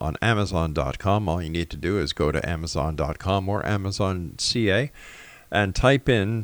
on Amazon.com. All you need to do is go to Amazon.com or Amazon ca and type in